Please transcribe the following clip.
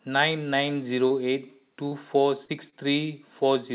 nine nine zero eight two four six three four